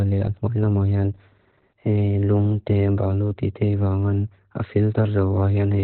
ali at moilam ajan. E lung te balu tite vangan a filtar jawa ayan e